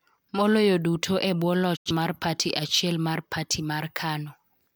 Maloyo duto e bwo loch mar parti achiel mar parti mar KANU .